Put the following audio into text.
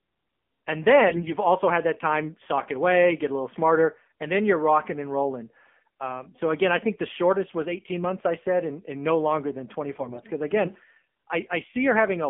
And then you've also had that time sock it away, get a little smarter, and then you're rocking and rolling. Um, so again, I think the shortest was 18 months, I said, and, and no longer than 24 months. Because again, mm-hmm. I, I see are having a